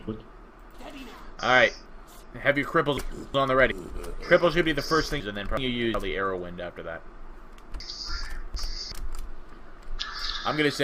gut. Alright, have your cripples on the ready. Cripples should be the first thing you use, and then probably arrow wind after that. I'm going to